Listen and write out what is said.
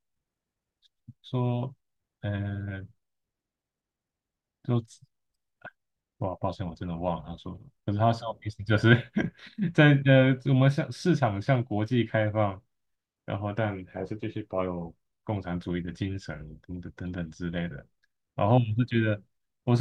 说，呃，就。”哇，抱歉，我真的忘了他说的。可是他说的意思就是 在呃，我们向市场向国际开放，然后但还是继续保有共产主义的精神等等等等之类的。然后我是觉得，我是